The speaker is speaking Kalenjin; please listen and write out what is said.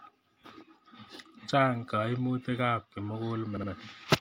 Chang' kaimutik ap kimukulmet